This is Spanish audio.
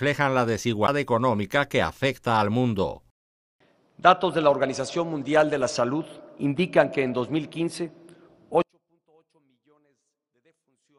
reflejan la desigualdad económica que afecta al mundo. Datos de la Organización Mundial de la Salud indican que en 2015 8.8 millones de defunciones